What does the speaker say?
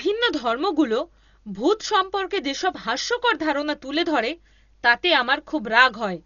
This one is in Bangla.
বিভিন্ন ধর্মগুলো ভূত সম্পর্কে যেসব হাস্যকর ধারণা তুলে ধরে তাতে আমার খুব রাগ হয়।